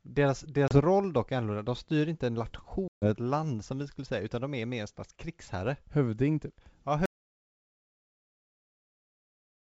Deras, deras roll dock är annorlunda, de styr inte en nation ett land som vi skulle säga, utan de är mer en slags krigsherre. Hövding typ. Ja, hövding